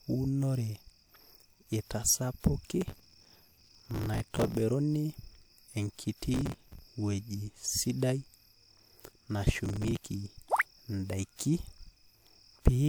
itasapuki naitobiruni enkiti wueji sidai, nashumieki idaiki,